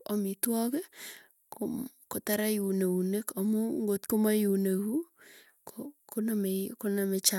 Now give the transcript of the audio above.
amitwoki, kotara iun eunek amuu ngotko maiun eu konamei